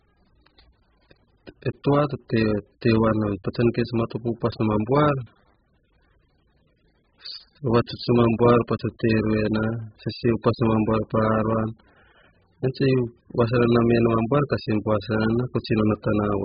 E toa tete te vano, patsan kes mato upas nom a buar, vavatuts am buar pa tate ruena, sese upas ma buar pa roan, en tsi vasasa no menom a bara kasim po sana kotsino na tana